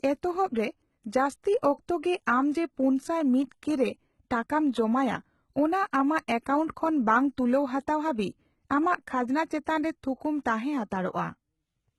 ᱮᱛᱚᱦᱚᱵ ᱨᱮ, ᱡᱟᱹᱥᱛᱤ ᱚᱠᱛᱚ ᱜᱮ ᱟᱢ ᱡᱮ ᱯᱩᱱᱥᱟᱭ ᱢᱤᱛ ᱠᱮ ᱨᱮ ᱴᱟᱠᱟᱢ ᱡᱚᱢᱟᱭᱟ ᱚᱱᱟ ᱟᱢᱟᱜ ᱮᱠᱟᱭᱣᱩᱱᱴ ᱠᱷᱚᱱ ᱵᱟᱝ ᱛᱩᱞᱟᱹᱣ ᱦᱟᱛᱟᱣ ᱦᱟᱹᱵᱤᱡ ᱟᱢᱟᱜ ᱠᱷᱟᱡᱱᱟ ᱪᱮᱛᱟᱱ ᱨᱮ ᱛᱷᱩᱠᱩᱢ ᱛᱟᱦᱮᱸ ᱦᱟᱛᱟᱲᱚᱜᱼᱟ ᱾